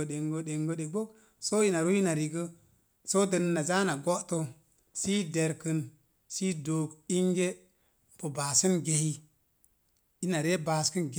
ɗengo ɗengo ɗe gbok. Soo ina ruu ina ri'gə soo dən na zaa na go̱tə sii derkən, sii dook inge, bo baasən gei. Ina ree baaskən